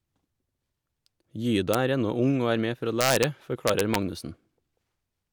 - Gyda er ennå ung og er med for å lære, forklarer Magnussen.